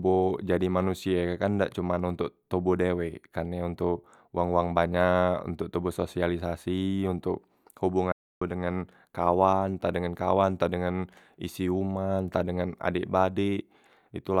toboh jadi manusie ni kan dak cuma untok toboh dewek karne untok wong- wong banyak, untok toboh sosialisasi, untok hobongan dengan kawan ntah dengan kawan, ntah dengan isi umah, ntah dengan adek badek, itula